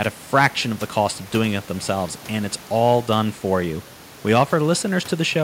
at a fraction of the cost of doing it themselves, and it's all done for you. We offer listeners to the show